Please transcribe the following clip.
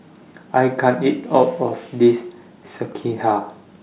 I can't eat All of This Sekihan